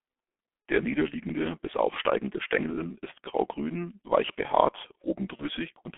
Der niederliegende bis aufsteigende Stängel ist graugrün, weich behaart, oben drüsig und